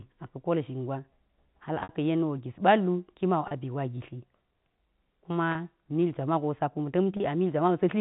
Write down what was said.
a ka̱ kol zhin gwa, hal aka̱ yeni wo gis ɓal wu, ki ma wu a bi gwa a gidli. kuma mil jwa ma go sa kum ta̱mti, a mil jwa mago sa̱a̱ dli